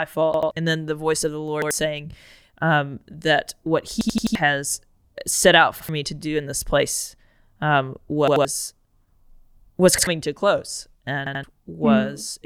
fault. And then the voice of the Lord saying um, that what He has set out for me to do in this place um, was was coming to close, and mm-hmm. was mm.